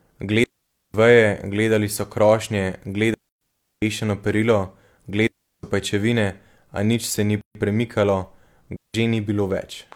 Gledali veje, gledali so krošnje, gledali obešeno perilo, gledali so pajčevine, a nič se ni premikalo, že ni bilo več.